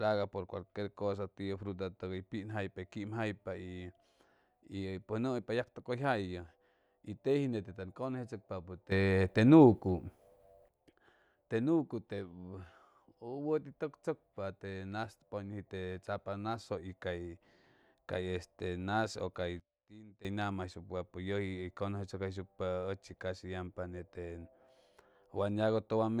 Plaga por cualquier cosa tío fruta tegay uy pinjaupa o quimjaupa y y pon yomuyapa oy yactócyjaupa y yajijete toy conosetsocapo te yucu te yucu teb u wati tsocpa te ñas poy ñoji te tsapats nasjo y cay cay este jas coy lin te gama yajij toy conjosetsocpa tichi casi waj yagú tewa